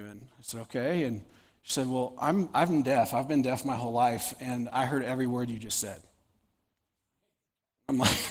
And I said, Okay. And she said, Well, I'm, I've been deaf. I've been deaf my whole life, and I heard every word you just said. I'm like, mm-hmm.